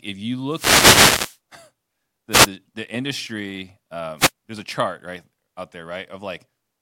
if you look to the the, the industry, um, there's a chart right out there, right, of like